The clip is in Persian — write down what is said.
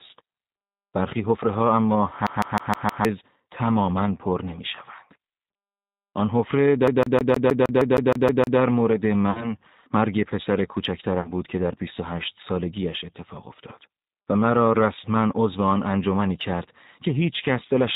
برخی حفره ها اما هرگز تماما پر نمی شوند. آن حفره در مورد من مرگ پسر کوچکترم بود که در 28 سالگیش اتفاق افتاد و مرا رسما عضو آن انجمنی کرد که هیچ کس دلش